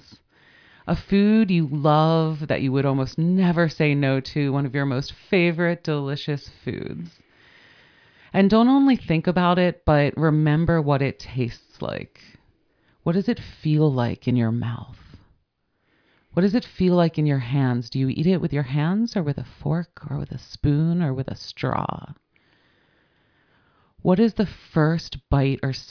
a food you love that you would almost never say no to, one of your most favorite delicious foods. And don't only think about it, but remember what it tastes like. What does it feel like in your mouth? What does it feel like in your hands? Do you eat it with your hands or with a fork or with a spoon or with a straw? What does the first bite or sip